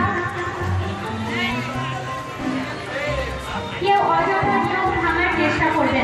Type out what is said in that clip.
কেউ অযথা চেষ্টা করবেন